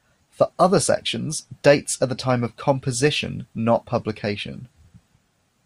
For other sections, dates are the time of composition, not publication.